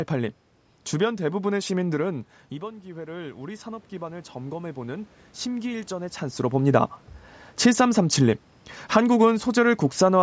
주변 대부분의 시민들은 이번 기회를 우리 산업 기반을 점검해보는 심기일전의 찬스로 봅니다. 7337님. 한국은 소재를